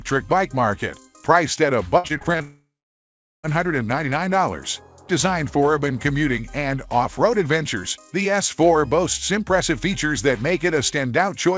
electric bike market, priced at a budget-friendly $1,199. Designed for urban commuting and off-road adventures, the S4 boasts impressive features that make it a standout choice